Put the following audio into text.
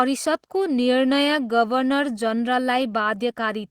परिषदको निर्णय गभर्नर जनरललाई बाध्यकारी